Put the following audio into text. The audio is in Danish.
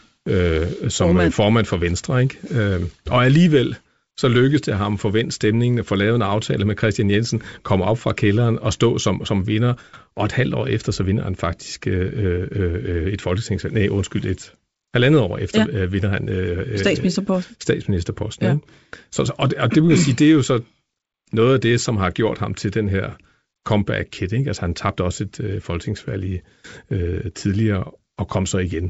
øh, som formand. formand for Venstre. Ikke? Øh, og alligevel så lykkedes det ham for vendt stemningen at få lavet en aftale med Christian Jensen, komme op fra kælderen og stå som, som vinder. Og et halvt år efter, så vinder han faktisk øh, øh, et folketingsvalg. Nej, undskyld, et halvandet år efter ja. øh, vinder han øh, statsministerposten. statsministerposten ja. ja. Så, så, og, det, og det vil jeg sige, det er jo så noget af det, som har gjort ham til den her comeback kid. Ikke? Altså han tabte også et øh, folketingsvalg i, øh, tidligere og kom så igen.